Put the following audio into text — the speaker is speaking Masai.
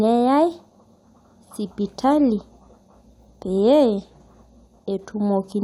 neyai sipitali oleng etumokini